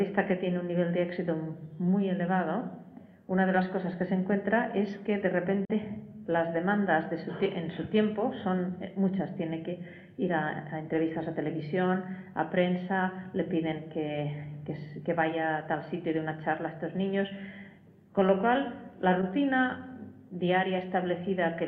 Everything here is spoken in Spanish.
deportista que tiene un nivel de éxito muy elevado, una de las cosas que se encuentra es que de repente las demandas de en su tiempo son eh, muchas. Tiene que ir a, entrevistas a televisión, a prensa, le piden que, que vaya a tal sitio de una charla a estos niños. Con lo cual, la rutina diaria establecida que